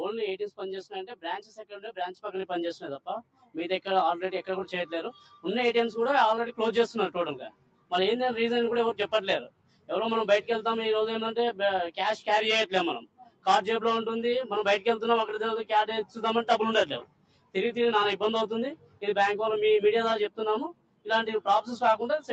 only ATS పనిచేస్తున్నాయంటే branches ఎక్కడ ఉండే branch పక్కనే పనిచేస్తున్నాయి తప్ప మీద ఎక్కడ ఆల్రెడీ ఎక్కడ కూడా చేయట్లేరు ఉన్న ఏటీఎంస్ కూడా ఆల్రెడీ క్లోజ్ చేస్తున్నారు గా మరి ఏంటంటే రీజన్ కూడా ఎవరు చెప్పట్లేరు ఎవరో మనం బయటకు వెళ్తాం ఈ రోజు ఏంటంటే క్యాష్ క్యారీ చేయట్లేదు మనం కార్డ్ జేబులో ఉంటుంది మనం బయటకు వెళ్తున్నాం అక్కడ క్యాష్ ఇచ్చుదామంటే డబ్బులు ఉండట్లేదు తిరిగి తిరిగి నాన్న ఇబ్బంది అవుతుంది ఇది బ్యాంక్ వాళ్ళు మీ మీడియా ద్వారా చెప్తున్నాము ఇలాంటి ప్రాబ్లమ్స్ రాకుండా